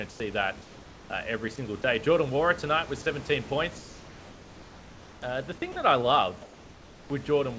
don't see that uh, every single day. Jordan Nwora tonight with 17 points. Uh, the thing that I love with Jordan